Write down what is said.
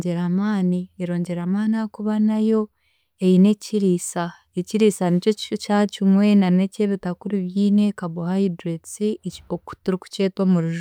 amaani, erongyera amaani ahaakuba nayo eine ekiriisa, ekiriisa nikyo kya kimwe na n'eki ebitakuri biine carbohyrates eki- oku turikukyeta omu